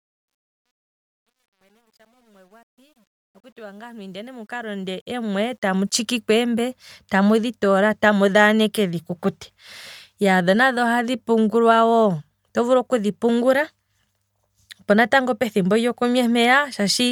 ohaa tola ne em'we shampa em'we dhapi, ohaku tiwa indeni mukalonde, tamu tshikiko eembe, tamu dhi toola ndele tamu dhaaneke dhikukute, iyaaa, dhonadho ohadhi pungulwa woo, oto vulu okudhi pungula, po natango pethimbo lyokwenye mpeya shaashi